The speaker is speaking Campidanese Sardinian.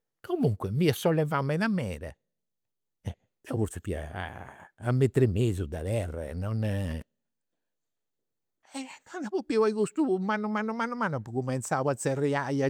Comunque m'iat sollevau meda meda, deu forzis fia a a u' metr'e mesu de terra, non. Candu apu biu custu mannu mannu mannu mannu apu cumenzau a zerriai